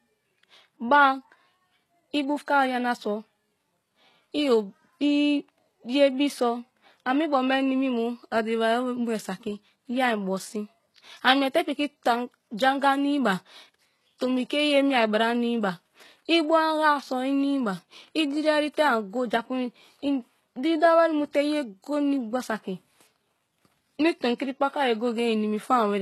ba i bufka yana so i ye biso a mi bo me nimim o a diri dawa wari bu mue saki ye ar imbo sin, an' mie te i piki janga nimiba tombi tomi ke ye mie b'ra nimi ba i bu-anga so inimi ba, i diri eri te an'go japu in diri dawa wari mute ye go nimi gbor ' saki, mi tomkri pakarie goyegoye in nimi fam' wrer.